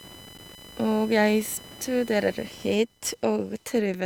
Og jeg studerer hit og trives